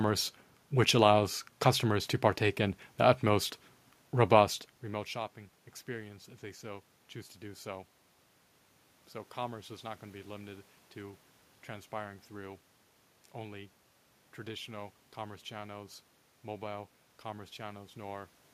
commerce, which allows customers to partake in the utmost robust remote shopping experience if they so choose to do so. So, commerce is not going to be limited to transpiring through only traditional commerce channels, mobile commerce channels, nor